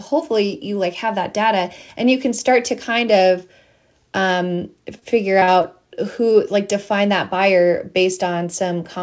hopefully you like have that data and you can start to kind of um, figure out who like define that buyer based on some